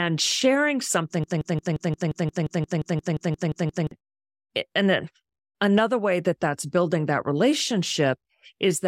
And sharing something it and then another way that that's building that relationship is